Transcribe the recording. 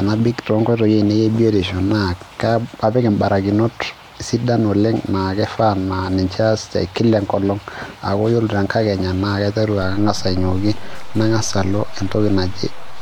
tenabik toonkoitoi ainei e biotisho naa kapik imbarakinot sidan oleng naa kifaa naa ninche aas te kila enkolong aaku yiolo tenkakenya naa kaiteru aa kang'as ainyioki nang'as alo entoki naji